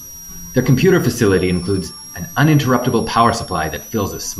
Their computer facility includes an uninterruptible power supply that fills a small